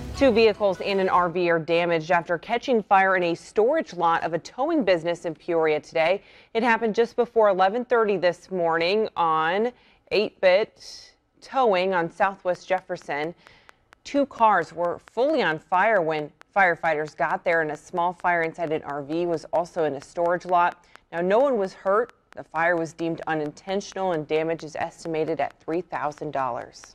Two vehicles and an RV are damaged after catching fire in a storage lot of a towing business in Peoria today. It happened just before 1130 this morning on 8-bit towing on Southwest Jefferson. Two cars were fully on fire when firefighters got there and a small fire inside an RV was also in a storage lot. Now no one was hurt. The fire was deemed unintentional and damage is estimated at $3,000.